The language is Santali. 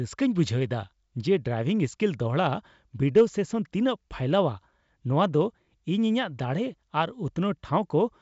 ᱨᱟᱹᱥᱠᱟᱹᱧ ᱵᱷᱩᱸᱡᱟᱹᱣ ᱮᱫᱟ ᱡᱮ ᱰᱨᱟᱭᱵᱷᱤᱝ ᱥᱠᱤᱞ ᱫᱚᱲᱦᱟ ᱵᱤᱰᱟᱹᱣ ᱥᱮᱥᱚᱱ ᱛᱤᱱᱟᱹᱜ ᱯᱷᱟᱭᱞᱟᱣᱟ; ᱱᱚᱶᱟ ᱫᱚ ᱤᱧ ᱤᱧᱟᱹᱜ ᱫᱟᱲᱮ ᱟᱨ ᱩᱛᱱᱟᱹᱣ ᱴᱷᱟᱶ ᱠᱚ